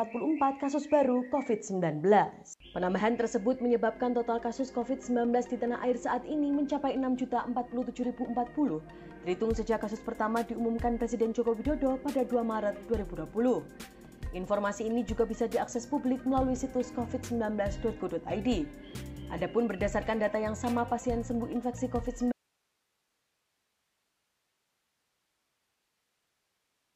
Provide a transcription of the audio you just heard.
kasus baru COVID-19. Penambahan tersebut menyebabkan total kasus COVID-19 di tanah air saat ini mencapai 6.047.040, terhitung sejak kasus pertama diumumkan Presiden Joko Widodo pada 2 Maret 2020. Informasi ini juga bisa diakses publik melalui situs covid19.go.id. Adapun berdasarkan data yang sama, pasien sembuh infeksi COVID-19